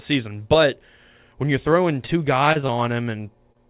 season. But when you're throwing two guys on him and